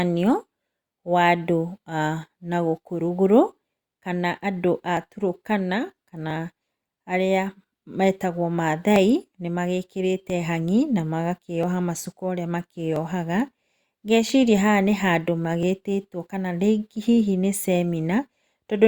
wa andũ a nagũkũ rũgũrũ kana andũ a Turũkana kana arĩa metagwo mathai, magĩkĩrĩte hang'i na magakĩoha macuka ũrĩa makĩohaga, ngeciria haha nĩ handũ magĩtĩtwo kana hihi nĩ cemina, tondũ